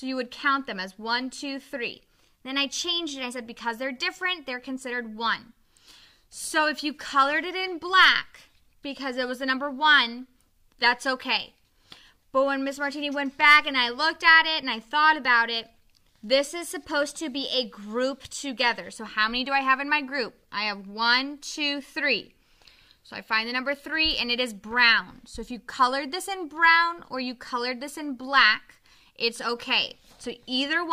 you would count them as one, two, three. Then I changed it. I said because they're different, they're considered one. So if you colored it in black because it was the number one, that's okay. But when Miss Martini went back and I looked at it and I thought about it, this is supposed to be a group together. So how many do I have in my group? I have one, two, three. So I find the number three and it is brown. So if you colored this in brown or you colored this in black, it's okay. So either